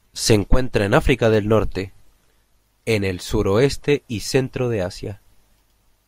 Se encuentra en África del Norte, en el suroeste y centro de Asia.